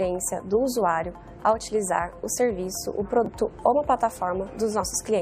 experiência do usuário ao utilizar o serviço, o produto ou uma plataforma dos nossos